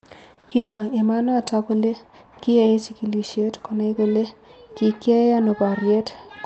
Kimwa emonotok kole kiyoe chigilishet konai kole kikyoe ano boriet